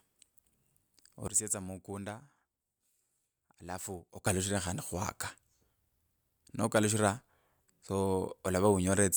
ovusie tsa mukunda alafu okalushile tsa okwaka nokalushilaa soo olava unyore